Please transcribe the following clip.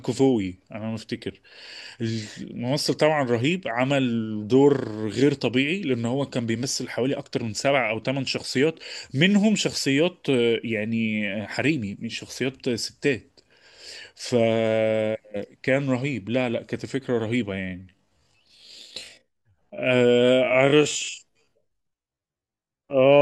ماكوفوي انا ما افتكر الممثل طبعا رهيب عمل دور غير طبيعي لان هو كان بيمثل حوالي اكتر من سبع او ثمان شخصيات منهم شخصيات آه، يعني آه، حريمي من شخصيات ستات فكان رهيب لا لا كانت فكرة رهيبة يعني آه، ارش اه